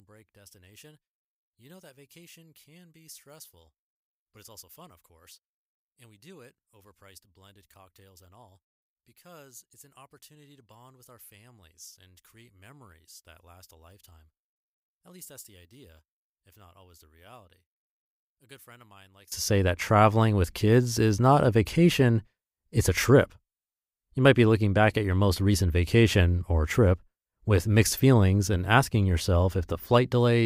break destination, you know that vacation can be stressful, but it's also fun, of course. And we do it, overpriced blended cocktails and all, because it's an opportunity to bond with our families and create memories that last a lifetime. At least that's the idea, if not always the reality. A good friend of mine likes to say that traveling with kids is not a vacation, it's a trip. You might be looking back at your most recent vacation or trip with mixed feelings and asking yourself if the flight delays,